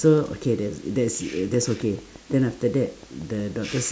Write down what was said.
okay there's that's that's okay then after that the doctor say